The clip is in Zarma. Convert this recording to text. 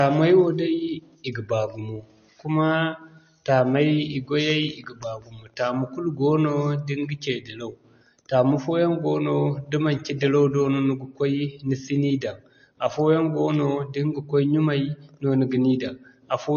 taamay wo day i ga baa gumo, kuma taamay i gwayay i ga baa gumo. Taamu kul goono da ɲga cee diraw. Taamu fooyaŋ goono, da manci diraw do no ni ga koy, ni si ni daŋ. Afooyaŋ goono, da ni ga koy ɲumay no ni ga ni daŋ afooyaŋ